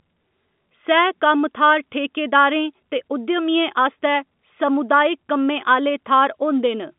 सह कम्म थाह्‌‌‌र ठेकेदारें ते उद्यमियें आस्तै सामुदायक कम्में आह्‌ले थाह्‌‌‌र होंदे न।